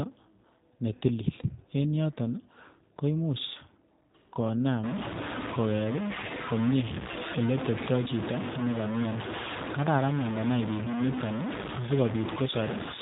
netilil, en yoton nii ko imuch Konam kowek kii komie oleteptoi chito nekomioni kararan angonai bik niton sikopit kosor